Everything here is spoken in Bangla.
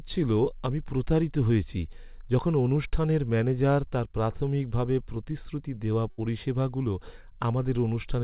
হচ্ছিল আমি প্রতারিত হয়েছি যখন অনুষ্ঠানের ম্যানেজার তাঁর প্রাথমিকভাবে প্রতিশ্রুতি দেওয়া পরিষেবাগুলো আমাদের অনুষ্ঠানের